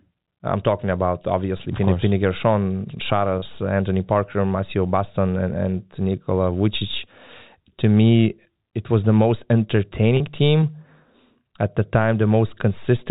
I'm talking about obviously Pini, Gershon, Sharas, Anthony Parker, Maceo Baston, and, and Nikola Vujčić. To me, it was the most entertaining team at the time, the most consistent